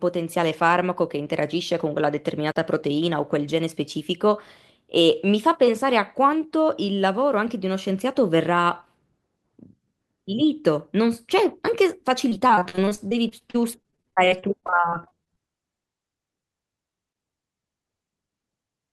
potenziale farmaco che interagisce con quella determinata proteina o quel gene specifico e mi fa pensare a quanto il lavoro anche di uno scienziato verrà facilito, non, s- cioè anche facilitato, non s- devi più stare tu a...